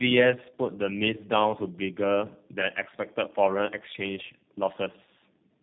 B S put the miss down to bigger than expected foreign exchange losses